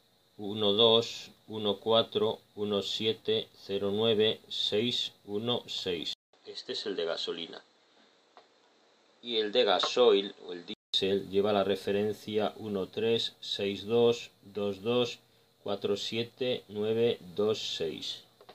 1, 2, 1, 4, 1, 7, 0, 9, 6, 1, 6. Este es el de gasolina. Y el de gasoil o el diésel lleva la referencia 1, 3, 6, 2, 2, 2, 4, 7, 9, 2, 6.